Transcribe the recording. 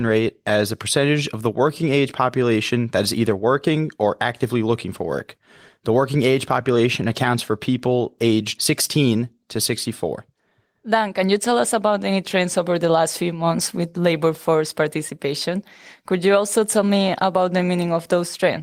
rate as a percentage of the working age population that is either working or actively looking for work. The working age population accounts for people aged 16 to 64. Dan, can you tell us about any trends over the last few months with labor force participation? Could you also tell me about the meaning of those trends?